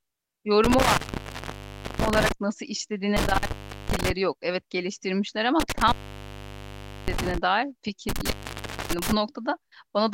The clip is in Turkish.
yorumu nasıl işlediğine yok. Evet geliştirmişler ama dair fikirleri noktada bana